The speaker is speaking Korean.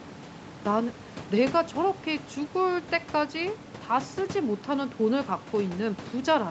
나는 내가 저렇게 죽을 때까지 다 쓰지 못하는 돈을 갖고 있는 부자라면